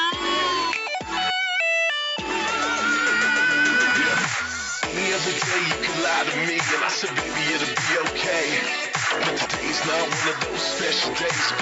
day you can lie to me and I said, baby, it'll be okay. But today's not one of those special days,